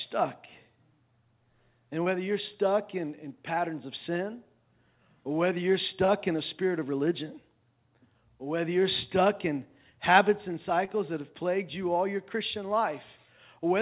stuck. And whether you're stuck in, in patterns of sin, or whether you're stuck in a spirit of religion, or whether you're stuck in habits and cycles that have plagued you all your Christian life, or whether